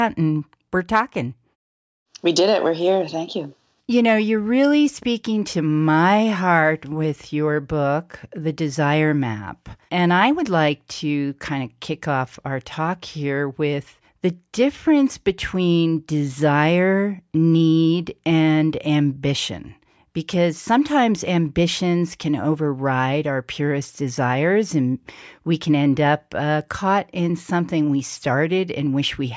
out and we're talking. We did it. We're here. Thank you. You know, you're really speaking to my heart with your book, The Desire Map. And I would like to kind of kick off our talk here with the difference between desire, need, and ambition. Because sometimes ambitions can override our purest desires, and we can end up uh, caught in something we started and wish we